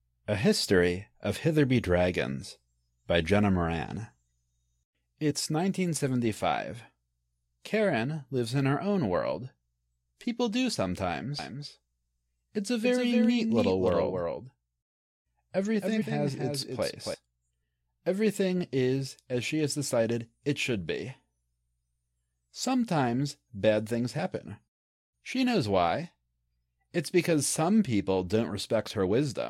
A History of Hitherby Dragons by Jenna Moran. It's 1975. Karen lives in her own world. People do sometimes. It's a very neat little world. Everything has its place. Everything is as she has decided it should be. Sometimes bad things happen. She knows why. It's because some people don't respect her wisdom.